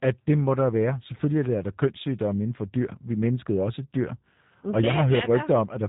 at det må der være. Selvfølgelig er der kønssygdomme inden for dyr. Vi er også dyr. Og det jeg har hørt rygter der. om, at der